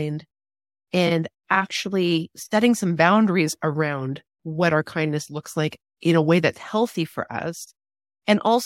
and actually setting some boundaries around what our kindness looks like in a way that's healthy for us. And also